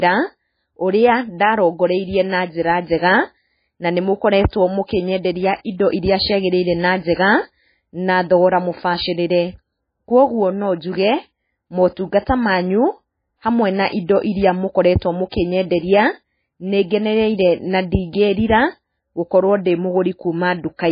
ũrĩa ndarongoreirie na njĩra njega, na nĩ mũkoretwo mũkĩnyenderia indo irĩa ciagĩrĩire na njega, na thogora mũbacĩrĩre. Kũguo no njuge, motungata manyu, hamwe na indo irĩa mũkoretwo mũkĩnyenderia, nĩ ngenereire na ndingĩrira, gũkorwo ndĩ mũgũri kuuma